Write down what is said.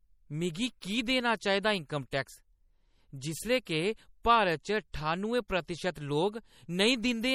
में की देना चाहिदा इन्कम टैक्स, जेल्लै के भारत च ठानुएं प्रतिशत लोक नेईं दिंदे